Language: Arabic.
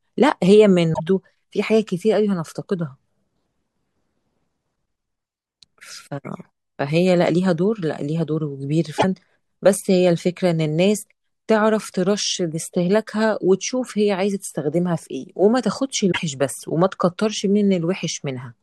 لا هي من برضو في حاجات كتير قوي هنفتقدها ف... فهي لا ليها دور لا ليها دور كبير فعلا بس هي الفكرة ان الناس تعرف ترش لاستهلاكها وتشوف هي عايزة تستخدمها في ايه وما تاخدش الوحش بس وما تكترش من الوحش منها